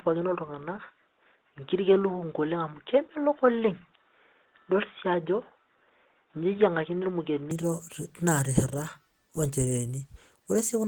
keshipakino ltunganak nkirik elukungu amu kemelok oleng ninche eyiangakini imugenini oonchereni ore si kuna